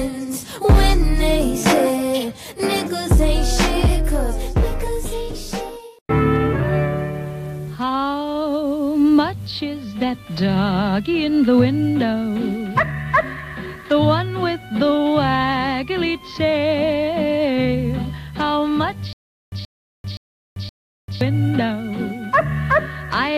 friends When they said ain't shit Cause ain't shit How much is that doggy in the window? the one with the waggly tail window. I